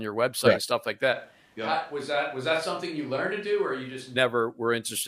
your website right. and stuff like that. Yeah. How, was that was that something you learned to do, or you just never were interested